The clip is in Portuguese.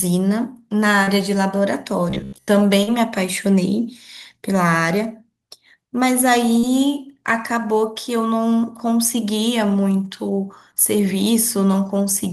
usina na área de laboratório. Também me apaixonei pela área, mas aí acabou que eu não conseguia muito serviço, não consegui,